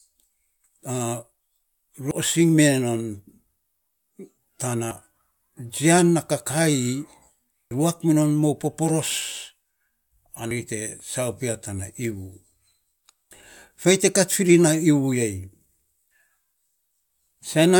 o, ruak osiny me non tana jian a kakaii, ruak minon mou poporos, ana ri te sauf ya tana iivu. Fei te kat fiiri na iivu ei? Sen